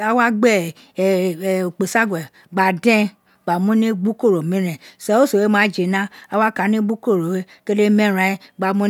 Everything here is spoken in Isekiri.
wa gba ekpisangue gba den gba mu ni ubukoro miren, so eroso we ma fina a wa kani ubukoro we kele me ran we gba mu